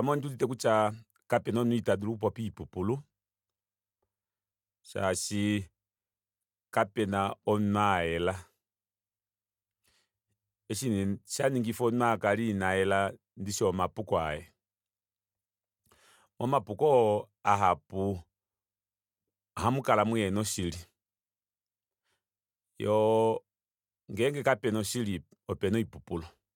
ondiudite kutya kapena omunhu ita dulu okupopya oipupulu shaashi kapena omunhu ayela eshi nee shaningifa omunhu akale inayela ndishi omapuko aye omapuko oo mahapu ohamukala muhena oshili yoo ngenge apena oshili opena oipupulu